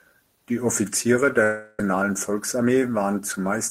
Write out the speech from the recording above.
Die Offiziere der Nationalen Volksarmee waren zumeist